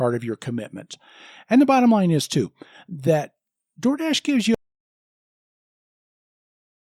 part of your commitment. And the bottom line is, too, that DoorDash gives you